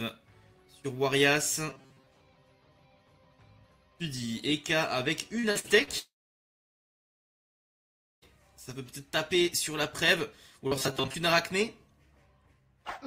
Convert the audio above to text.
sur Warias. dis Eka avec une Aztèque. Ça peut peut-être taper sur la preuve. Ou alors ça tente une arachnée.